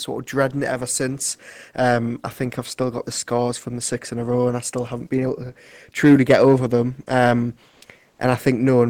sort of dreading it ever since. Um, I think I've still got the scars from the six in a row, and I still haven't been able to truly get over them. Um, and I think knowing